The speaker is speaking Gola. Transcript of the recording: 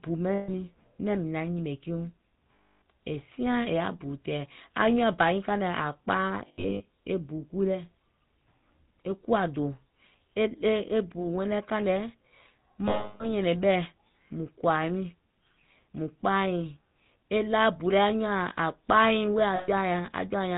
bù maŋ miiŋ miàŋ mìŋ naŋ nyìmè kiiuŋ. È siaŋ è yaà bù tɛ̀ɛ̀, anyùùŋ nyaŋ bà nyiŋ kààìŋ nɛ àŋ kpaaì e bù kui lɛ̀, e kuwà dò, e bù wɛiŋ nɛ̀ kààìŋ nɛ pɛɛ nyɛ̀nɛ̀ŋ ɓɛ̀, kòà niŋ, mùŋ kpaaìŋ, e laa bu lɛ̀ àŋ kpaaàiŋ wèè aŋ jɔ̀à